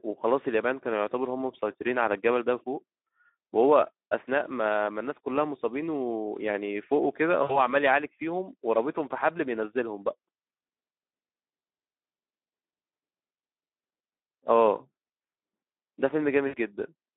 وخلاص اليابان كانوا يعتبر هم مسيطرين على الجبل ده فوق وهو اثناء ما ما الناس كلها مصابين ويعني فوق وكده عمال يعالج فيهم ورابطهم في حبل بينزلهم اه ده فيلم جامد جدا